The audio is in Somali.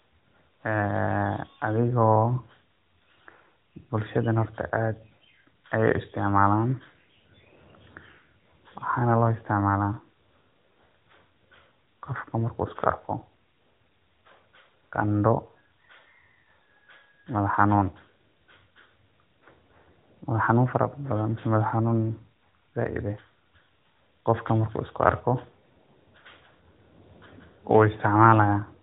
bulshadana aad bay u isticmaalaan. Waxaana loo isticmaalaa qofka markuu isku arko qandho, madax-xanuun farabadan ama mid aad u daran. Qofka markuu isku arko, wuu isticmaalaa.